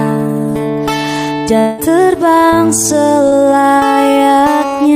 Dan terbang selayak